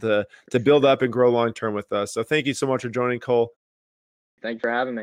to to build up and grow long term with us. So thank you so much for joining, Cole. Thank you for having me.